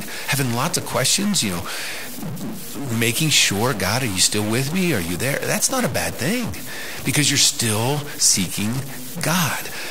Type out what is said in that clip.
Having lots of questions, you know, making sure, God, are you still with me? Are you there? That's not a bad thing because you're still seeking God.